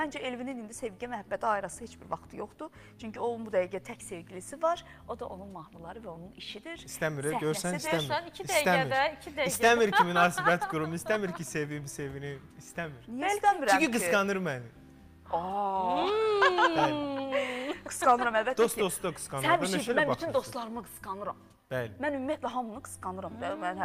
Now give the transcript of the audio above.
Məncə Elvinin indi sevgi məhəbbət ayrası heç bir vaxtı yoxdur. Çünki onun bu dəqiqə tək sevgilisi var. O da onun mahnıları və onun işidir. İstəmir, görsən istəmir. İki dəqiqədə, iki dəqiqədə. İstəmir ki, münasibət qurum, istəmir ki, sevim, sevinim, istəmir. Niyə istəmirəm ki? Çünki qısqanır məni. Hmm. Qısqanıram, əlbəttə ki. Dost dostu qısqanıram. Sən bir şey, mən bütün dostlarımı qısqanıram. Bəli. Mən ümumiyyətlə hamını qısqanıram. Mən